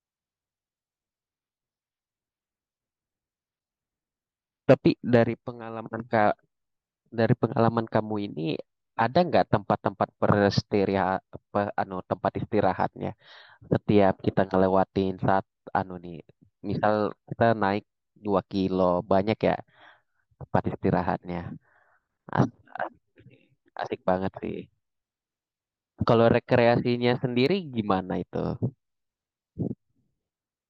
Tapi dari pengalaman ka, dari pengalaman kamu ini ada nggak tempat-tempat beristirahat apa anu tempat istirahatnya setiap kita ngelewatin saat anu nih misal kita naik 2 kilo banyak ya tempat istirahatnya asik, asik banget sih Kalau rekreasinya sendiri gimana itu?